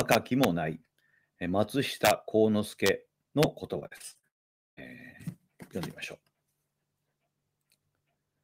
若きもない。松下幸之助の言葉です。ー、読んでみましょ